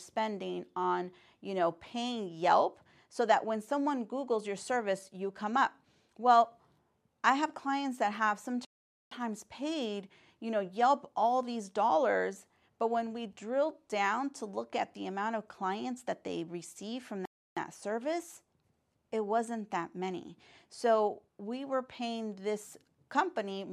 spending on you know, paying Yelp so that when someone Googles your service, you come up. Well, I have clients that have sometimes paid, you know, Yelp all these dollars, but when we drill down to look at the amount of clients that they receive from that service, it wasn't that many. So we were paying this company